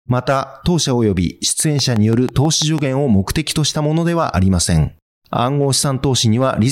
また、当社及び出演者による投資助言を目的としたものではありません。暗号資産投資にはリ